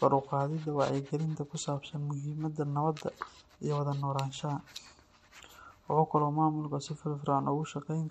kor u qaadidda wacyigelinta ku saabsan muhiimadda nabadda iyo wada noolaanshaha. Wuxuu kaloo maamulka si firfircoon uga shaqayn